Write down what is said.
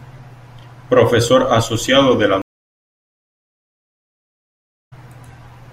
Profesor Asociado de la